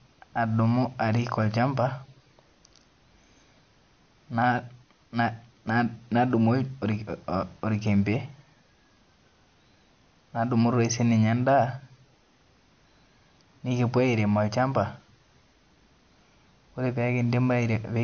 adumu arik olchamba nadumu orkembe nadumu siininye endaa. Nikiren olchamba ore pee kindim